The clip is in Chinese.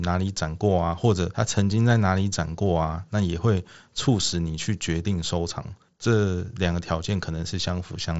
哪里展过啊，或者他曾经在哪里展过啊，那也会促使你去决定收藏。这两个条件可能是相辅相